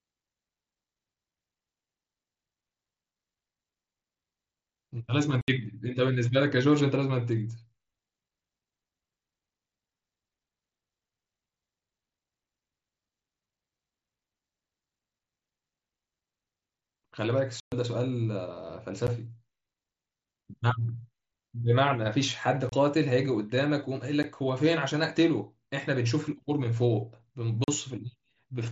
انت لازم تكذب انت بالنسبه لك يا جورج انت لازم تكذب خلي بالك السؤال ده سؤال آه، فلسفي بمعنى بمعنى مفيش حد قاتل هيجي قدامك ويقوم قايل لك هو فين عشان اقتله احنا بنشوف الامور من فوق بنبص في ال-